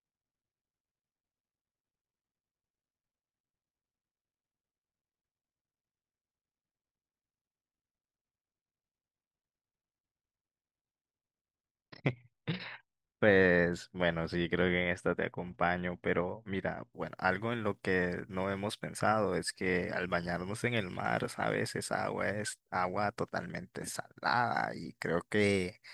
Pues bueno, sí, creo que en esta te acompaño, pero mira, bueno, algo en lo que no hemos pensado es que al bañarnos en el mar, sabes, esa agua es agua totalmente salada y creo que